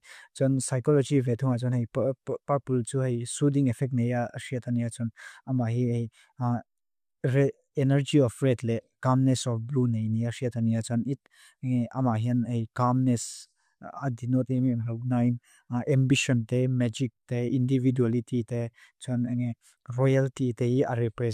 psychology vedhunga tón hei párpúl tsú hei soothing effect ne a axiatani a tón. Amahi hei energy of red le calmness of blue ne a axiatani a tón. It amahihen hei calmness adinó te mi ngáuk náin ambition te, magic te, individuality te, tón engi royalty te hi a represent